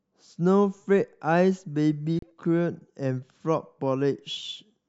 snowflake ice baby and frog